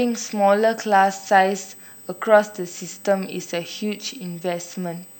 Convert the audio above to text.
smaller class sizes across the system is a huge investment